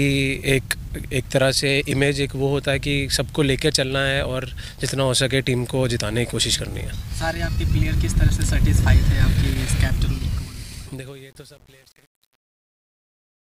एक एक तरह से इमेज एक वो होता है कि सबको लेकर चलना है और जितना हो सके टीम को जिताने की कोशिश करनी है सारे आपके प्लेयर किस तरह से सेटिस्फाई थे आपके इस कैप्टन देखो ये तो सब प्लेयर्स का ही पूछना पड़ेगा ये तो